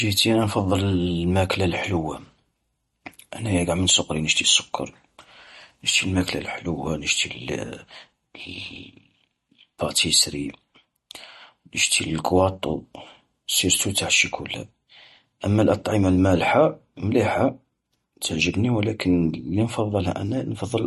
جيهتي انا انفضل الماكلة الحلوة، انايا قع من صقري نشتي السكر، نشتي الماكلة الحلوة، نشتي ال-الباتيسري، نشتي القواطو سيرتو تع شيكولا. اما الأطعمة المالحة، مليحة تعجبني ولكن اللي نفضلها أنا، انفضل